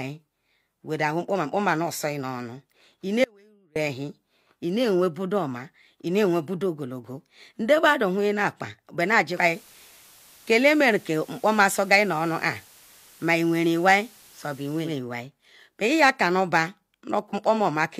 godonwo mpoma mpoma nu si i nu onu inewen bodon oman inewer iruru oma nde badon wonnal bennesi quick kela meren mpoma so gal nu onu an i wero i wai sobo nu i wen i wai iya kanuba nubo mpoma oma